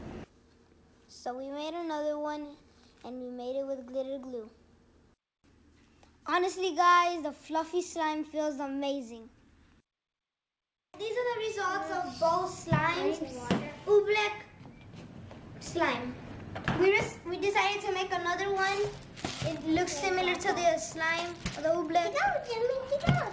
So we made another one and we made it with glitter glue. Honestly, guys, the fluffy slime feels amazing. These are the results of both slimes. Oobleck slime. We, just, we decided to make another one. It looks similar to the slime or the oobleck. Get out, Jimmy, get out,